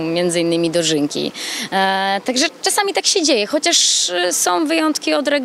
między innymi dożynki. E, także czasami tak się dzieje, chociaż e, są wyjątki od